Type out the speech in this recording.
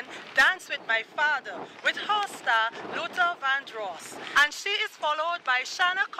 Dance With My Father with her star Luther Vandross. And she is followed by Shanna